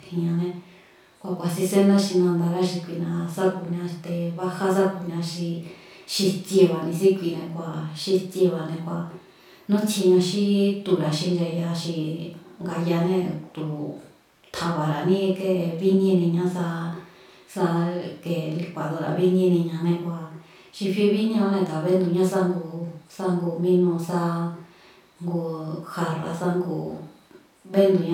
kúíxtejíanné, kua̱ ku̱a̱sin sénda xi nadará xi kuine̱ aa̱n sá ku̱nia te̱ bajá sá ku̱nia xi xi jtsieba̱ ni̱síkui kua̱ xi jtsieba̱ne̱ kua̱ nútsjieña xí tura̱ xi nchaya xi nga̱yaanée̱ tu̱ tja̱ba̱ra̱ní bíníéniñá sá sá ike likuadora̱ bíníéniñané kua̱ xi fie bíníéanée̱ te̱ku̱a̱ béndu̱ñá sá ngu, sá ngu mínúu̱ sá ngu jarrá sá ngu béndu̱ñanée̱